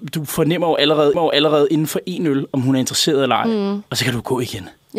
du fornemmer jo allerede inden for en øl, om hun er interesseret eller ej. Mm. Og så kan du gå igen.